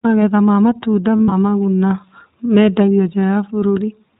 Magetha ma matunda ma maguna mendagio nja ya bũrũri